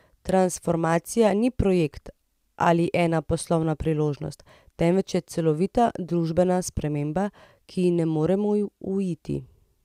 transformacija ni projekt ali ena poslovna priložnost, temveč je celovita družbena sprememba, ki ji ne moremo uiti.